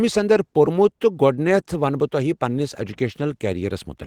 انٛدرپورمُت تہٕ گۄڈنیتھ ونہٕ بہٕ تۄہہ پننِس ایٚجکیشنل کیریرس متعلِق